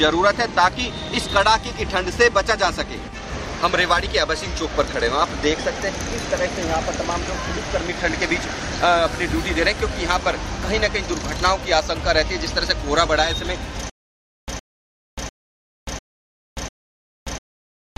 जरूरत है ताकि इस कड़ाके की ठंड से बचा जा सके हम रेवाड़ी के अबसिंग सिंह चौक पर खड़े हैं आप देख सकते हैं किस तरह से यहाँ पर तमाम लोग पुलिसकर्मी ठंड के बीच अपनी ड्यूटी दे रहे हैं क्योंकि यहाँ पर कहीं ना कहीं दुर्घटनाओं की आशंका रहती है जिस तरह से कोहरा बढ़ा है इसमें